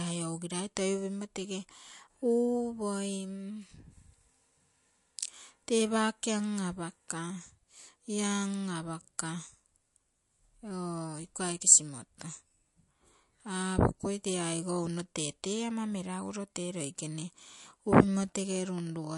ougirai toi upimo tege uupoim, tee pake an-apaka, ia an-apaka oo iko aike simoto, aapokui tee aigou nno tete ama nkaguro tee loikene upimo tege runrugo